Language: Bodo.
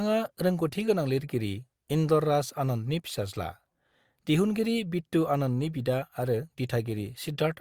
रोंगथि गोनां लिरगिरि इन्दर राज आनन्दनि फिसाज्ला, दिहुनगिरि बिट्टु आनन्दनि बिदा आरो दिथागिरि सिद्धार्थ